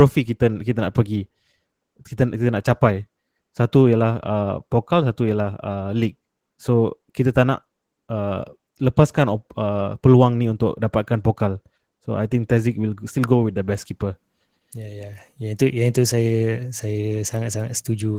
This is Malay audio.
trofi kita kita nak pergi. Kita, kita nak capai. Satu ialah uh, pokal, satu ialah uh, league. So, kita tak nak uh, lepaskan uh, peluang ni untuk dapatkan pokal. So, I think Tezik will still go with the best keeper. Yeah, yeah. Yang itu, yang itu saya saya sangat-sangat setuju.